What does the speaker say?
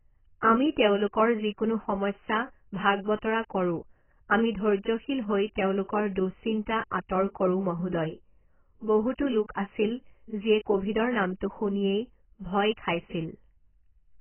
আমি তেওঁলোকৰ যিকোনো সমস্যা ভাগ বতৰা কৰো, আমি ধৈৰ্য্যশীল হৈ তেওঁলোকৰ দুঃশ্চিন্তা আঁতৰ কৰো মহোদয়, বহুতো লোক আছিল যিয়ে ক’ভিড ৰ নামটো শুনিয়েই ভয় খাইছিল।